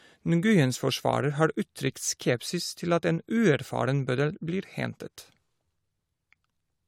Nguyens forsvarer har uttrykt skepsis til at en uerfaren bøddel blir hentet.